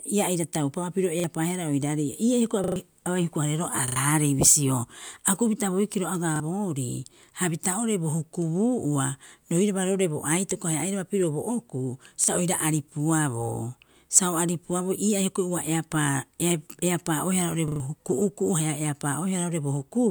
ia aira taupabaa piro eapaaehara ooiraarei ii'aa hioko'i a bai, a bai huku- hareero agaarei bisio, akukupita boikiro agaa boorii, hapita oo'ore bo hukubuu'ua roiraba roo'ore bo aitoko haia airaba pirio bo okuu sa oira aripuaboo. Sa o aripuaboo ii'aa hioko'i ua eapaa ua eapaa'oehara oo'ore bo ku'uku'u. Haia eapaa'oehara oo'ore bo hukubu,